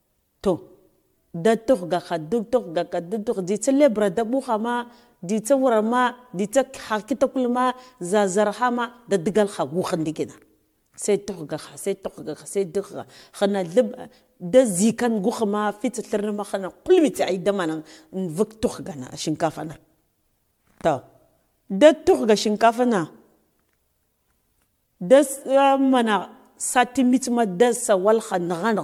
toh da tighgakha da tighgaka da tigh jzitsa lebura da bugha ma jzitsa wura masa jzitsa kha kitakul ma zha zha nama da digal kha gughndikina sai tughgaka sai tughgakha sai dughgakha khana dhilb nda zhikan dtughma fitsa thiama hana kul mitse ai daman vavuk tughgana shinkafa toh da tugh ga shinkafa da si mana sati mitse ma da sawal kha nagha